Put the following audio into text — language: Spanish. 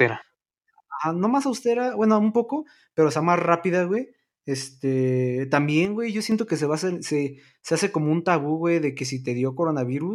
no más austera, bueno, un poco, pero o sea, más rápida, güey. Este, también, güey, yo siento que se va se, se hace como un tabú, güey, de que si te dio coronavirus,